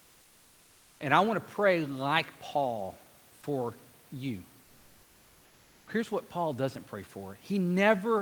And I want to pray like Paul for you. Here's what Paul doesn't pray for he never,